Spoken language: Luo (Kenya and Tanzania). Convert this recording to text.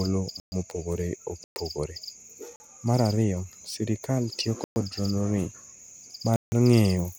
omulu mopogore opogore. Mar ariyo sirikal tiyo kod chenroni mar ng'eyo